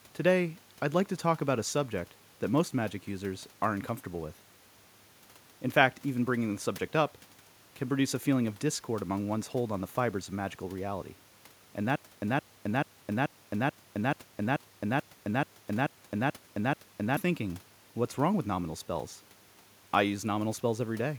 Today, I'd like to talk about a subject that most magic users are uncomfortable with. In fact, even bringing the subject up can produce a feeling of discord among one's hold on the fibers of magical reality, and that thinking, what's wrong with nominal spells? I use nominal spells every day.